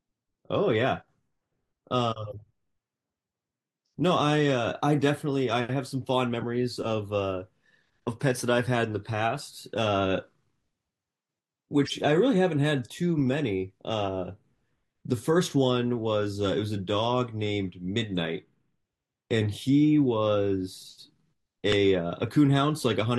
Oh yeah. Uh, no, I uh, I definitely I have some fond memories of uh, of pets that I've had in the past, uh, which I really haven't had too many. Uh, the first one was uh, it was a dog named Midnight, and he was a uh, a coonhound, so like a hunting